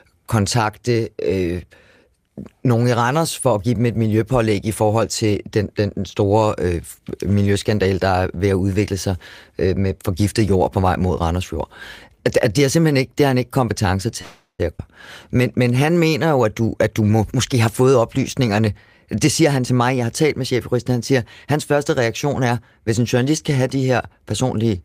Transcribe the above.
kontakte... Øh, nogen i Randers for at give dem et miljøpålæg i forhold til den, den store øh, miljøskandal, der er ved at udvikle sig øh, med forgiftet jord på vej mod Randers jord. At det er simpelthen ikke, det har han ikke kompetencer til at Men, men han mener jo, at du, at du må, måske har fået oplysningerne det siger han til mig, jeg har talt med chefjuristen, han siger, hans første reaktion er, hvis en journalist kan have de her personlige